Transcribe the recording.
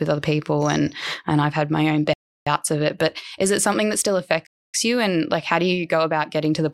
with other people and and I've had my own bouts of it but is it something that still affects you and like how do you go about getting to the